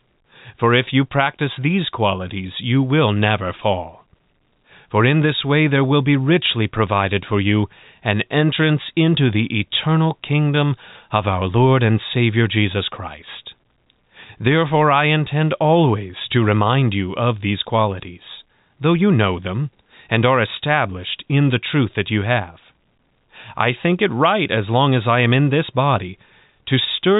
For if you practice these qualities, you will never fall for in this way there will be richly provided for you an entrance into the eternal kingdom of our Lord and Savior Jesus Christ. Therefore, I intend always to remind you of these qualities, though you know them and are established in the truth that you have. I think it right, as long as I am in this body, to stir